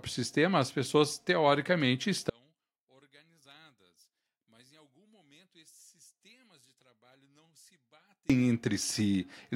sistema, as pessoas teoricamente estão organizadas, mas em algum momento esses sistemas de trabalho não se batem entre si,